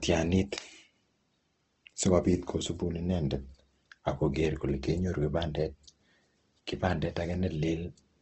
kotianit, sikobit kosubun inendet akoker kele kenyoru kipandet, kipandet age ne lel